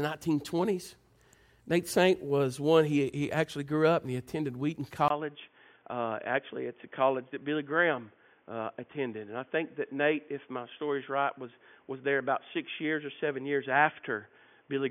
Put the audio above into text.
1920s. Nate Saint was one, he, he actually grew up and he attended Wheaton College. Uh, actually, it's a college that Billy Graham uh, attended. And I think that Nate, if my story's right, was, was there about six years or seven years after Billy